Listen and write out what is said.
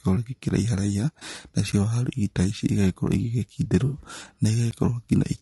rĩkĩraiharaiha. Nacio waru ta ici igagĩkorwo igĩnkindĩrwo na igagĩkoruo gina